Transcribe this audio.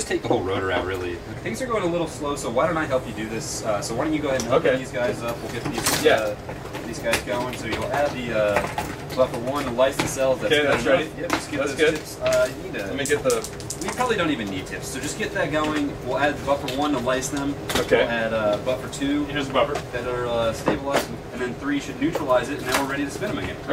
just take the whole rotor out, really. Things are going a little slow, so why don't I help you do this? Uh, so why don't you go ahead and open okay. these guys up? We'll get these uh, yeah. uh, these guys going. So you'll add the uh, buffer one, the license cells. That's okay, that's enough. ready. Yep, just get that's those good. Uh, you need a, Let me get the we probably don't even need tips, so just get that going. We'll add buffer one to lace them. Okay. We'll add uh, buffer two. Here's the buffer. That'll uh, stabilize them, and then three should neutralize it, and now we're ready to spin them again.